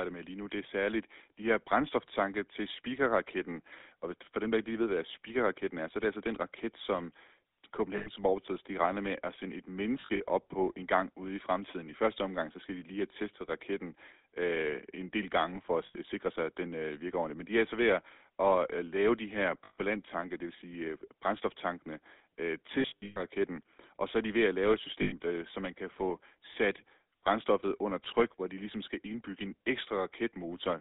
med lige nu, det er særligt de her brændstoftanke til speaker Og for dem, der ikke lige ved, hvad speaker er, så er det altså den raket, som Copenhagen Suborbitals, de regner med at sende et menneske op på en gang ude i fremtiden. I første omgang, så skal de lige have testet raketten øh, en del gange for at sikre sig, at den øh, virker ordentligt. Men de er så altså ved at, øh, lave de her propellanttanke, det vil sige øh, brændstoftankene, øh, til speakerraketten, og så er de ved at lave et system, der, så man kan få sat brændstoffet under tryk, hvor de ligesom skal indbygge en ekstra raketmotor,